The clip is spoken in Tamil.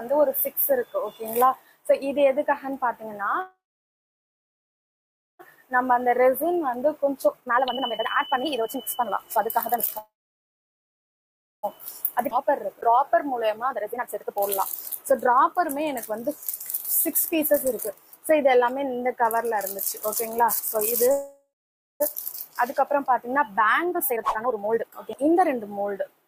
வந்து ஒரு சிக்ஸ் இருக்குது ஓகேங்களா ஸோ இது எதுக்காகன்னு பார்த்தீங்கன்னா நம்ம அந்த ரெசின் வந்து கொஞ்சம் மேலே வந்து நம்ம எதாவது ஆட் பண்ணி இதை வச்சு மிக்ஸ் பண்ணலாம் ஸோ அதுக்காக தான் இருக்கும் அதுக்கப்புறம் ட்ராப்பர் இருக்குது ட்ராப்பர் மூலயமா அந்த ரெசின் ஆட்ஸ் எடுத்து போடலாம் ஸோ ட்ராப்பருமே எனக்கு வந்து சிக்ஸ் பீசஸ் இருக்குது ஸோ இது எல்லாமே இந்த கவரில் இருந்துச்சு ஓகேங்களா ஸோ இது அதுக்கப்புறம் பார்த்தீங்கன்னா பேங்கிள் செய்கிறதுக்கான ஒரு மோல்டு ஓகே இந்த ரெண்டு மோல்டு